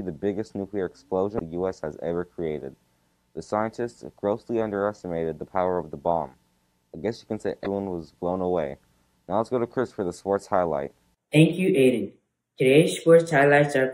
the biggest nuclear explosion the U.S. has ever created. The scientists grossly underestimated the power of the bomb. I guess you can say everyone was blown away. Now let's go to Chris for the sports highlight. Thank you, Aiden. Today's sports highlights are